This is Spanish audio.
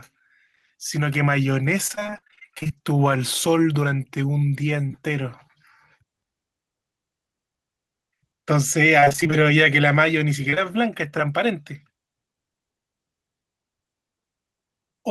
sino que mayonesa que estuvo al sol durante un día entero. Entonces, así, pero ya que la mayo ni siquiera es blanca, es transparente.